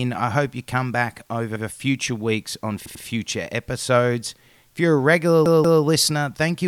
I hope you come back over future weeks on future episodes. If you're a regular listener, thank you